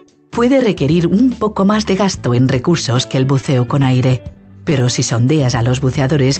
Puede requerir un poco más de gasto en recursos que el buceo con aire, pero si sondeas a los buceadores